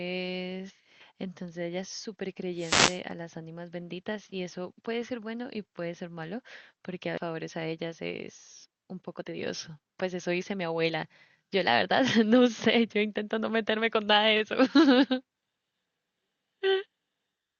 entonces ella es súper creyente a las ánimas benditas y eso puede ser bueno y puede ser malo, porque a favores a ellas es un poco tedioso. Pues eso dice mi abuela. Yo la verdad no sé, yo intento no meterme con nada de eso.